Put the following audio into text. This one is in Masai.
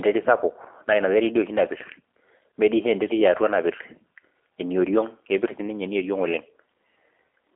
enterit sapuk naa ina terit dooshi napir, me dii oshi entarit yatua napir ene oriong' kepir sii ninye eneoriong' oleng',